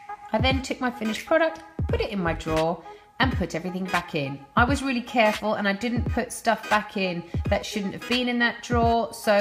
I then took my finished product, put it in my drawer and put everything back in. I was really careful and I didn't put stuff back in that shouldn't have been in that drawer. So